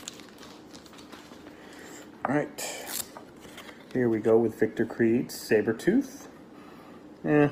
All right, here we go with Victor Creed's Sabretooth. Eh,